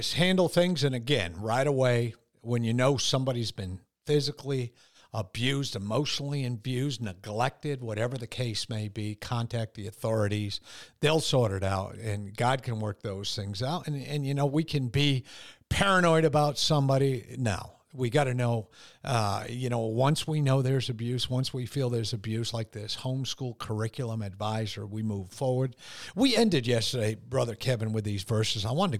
handle things. And again, right away, when you know somebody's been physically abused, emotionally abused, neglected, whatever the case may be, contact the authorities. They'll sort it out. And God can work those things out. And, and you know, we can be paranoid about somebody. No, we got to know, uh, you know, once we know there's abuse, once we feel there's abuse like this homeschool curriculum advisor, we move forward. We ended yesterday, Brother Kevin, with these verses. I wanted to